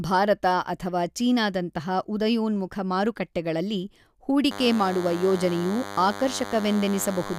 ಭಾರತ ಅಥವಾ ಚೀನಾದಂತಹ ಉದಯೋನ್ಮುಖ ಮಾರುಕಟ್ಟೆಗಳಲ್ಲಿ ಹೂಡಿಕೆ ಮಾಡುವ ಯೋಜನೆಯು ಆಕರ್ಷಕವೆಂದೆನಿಸಬಹುದು.